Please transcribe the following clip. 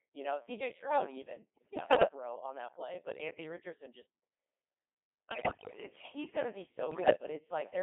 You know, CJ Stroud even you have to throw on that play. But Anthony Richardson just I I it's he's gonna be so good, but it's like